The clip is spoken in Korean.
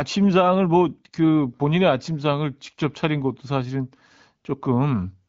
아침상을 뭐, 그, 본인의 아침상을 직접 차린 것도 사실은 조금,